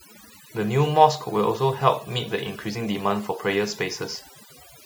the new mosque will also help meet the increasing demand for prayer spaces